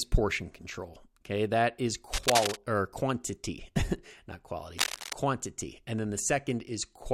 portion control. Okay, that is qual or quantity, not quality quantity. And then the second is